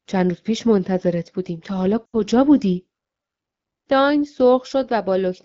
چند روز پیش منتظرت بودیم. تا حالا کجا بودی؟ داین سرخ شد و با لکنت